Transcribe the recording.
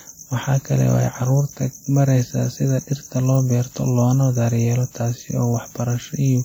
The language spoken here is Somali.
Waxaa kale oo ay carruurta ku baraysaa sida dhirta loo beerto loona daryeelo, taasoo waxbarasho iyo